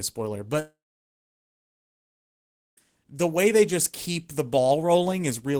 spoiler, but the way they just keep the ball rolling is really